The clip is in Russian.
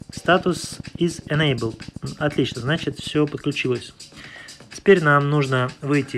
статус is enabled. Отлично, значит все подключилось. Теперь нам нужно выйти